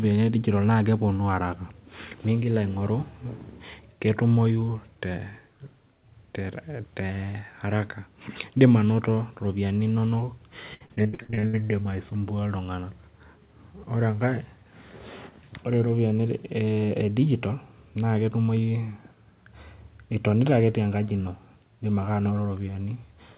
ropiyianii e digital naa kepuonuu araka naa kutumoyuu te araka indim anotoo mingiraa aisumbua itunganak. oree iropiyiaai naa ketumoyu ake itonitaa tenkaji into itum ake